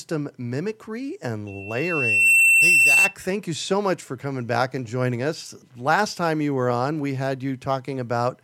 mimicry and layering. Hey, Zach, thank you so much for coming back and joining us. Last time you were on, we had you talking about